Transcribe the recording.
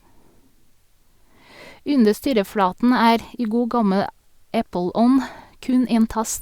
Under styreflaten er , i god gammel Apple-ånd , kun en tast.